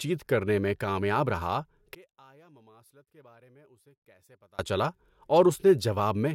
چیت کرنے میں کامیاب رہا کہ آیا مماثلت کے بارے میں اسے کیسے پتہ چلا اور اس نے جواب میں